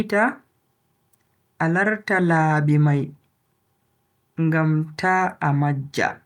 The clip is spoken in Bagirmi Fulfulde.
a larta laabi mai ngam ta a majja.